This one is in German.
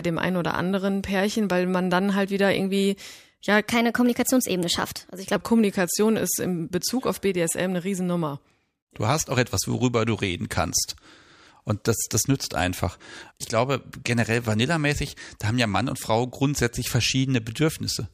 dem einen oder anderen Pärchen, weil man dann halt wieder irgendwie ja keine Kommunikationsebene schafft. Also ich glaube, Kommunikation ist im Bezug auf BDSM eine Riesennummer. Du hast auch etwas, worüber du reden kannst. Und das, das nützt einfach. Ich glaube, generell vanillamäßig, da haben ja Mann und Frau grundsätzlich verschiedene Bedürfnisse.